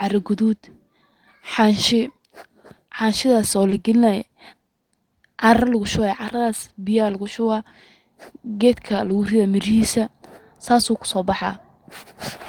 caara gadud, xanshi, xanshidas oo lagelinay caara lugu shubay, caaradas biya lugu shuba, gedka lugu rida mirihiisa sas u kuso baxa,